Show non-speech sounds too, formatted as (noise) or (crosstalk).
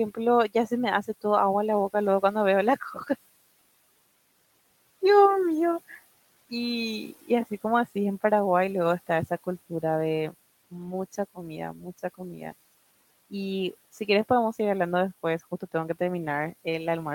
ejemplo, ya se me hace todo agua en la boca luego cuando veo la (laughs) coca. Dios mío. Y, y así como así en Paraguay luego está esa cultura de mucha comida, mucha comida. Y si quieres podemos ir hablando después, justo tengo que terminar el almuerzo